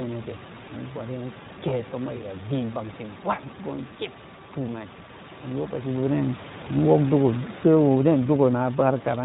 anwariyan ke tomabi bagdim so yib póómen lokaci buren wugdogan sewodan dogoren nabarka